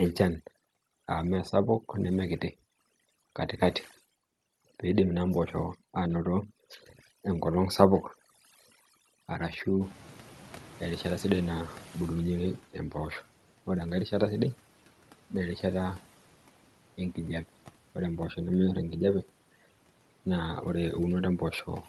enchan aa meisapuk nemee kiti katikati pee idim naa imboshoo aanoto enkolong' sapuk arashu erishata sidai nabulunyore imboosho, ore angae rishata sidai naah erishata enkijape ore imboshoo nemenyorr enkijape naah ore eunoto oombosho